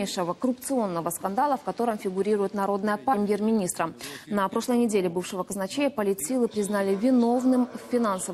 коррупционного скандала, в котором фигурирует Народная партия премьер-министра. На прошлой неделе бывшего казначея политсилы признали виновным в финансовых